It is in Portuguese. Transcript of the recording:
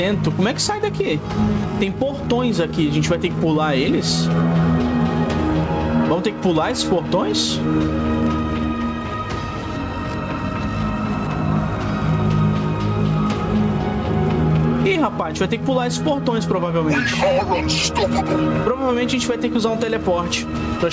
Como é que sai daqui? Tem portões aqui. A gente vai ter que pular eles? Vamos ter que pular esses portões? Ih, rapaz, a gente vai ter que pular esses portões, provavelmente. Provavelmente a gente vai ter que usar um teleporte pra